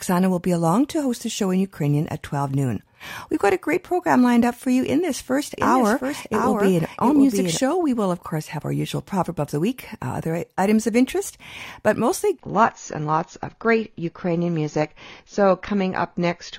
Oksana will be along to host the show in Ukrainian at 12 noon. We've got a great program lined up for you in this first hour. It will be an all music show. We will, of course, have our usual proverb of the week, uh, other items of interest, but mostly lots and lots of great Ukrainian music. So, coming up next,